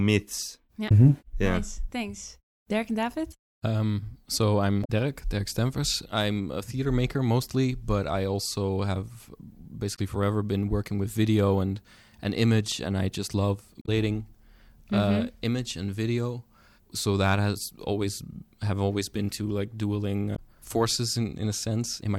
myths yeah, mm-hmm. yeah. nice thanks Dirk and david um, so I'm Dirk, Dirk Stenvers. I'm a theater maker mostly, but I also have basically forever been working with video and an image, and I just love manipulating uh, mm-hmm. image and video. So that has always have always been two like dueling forces in, in a sense in my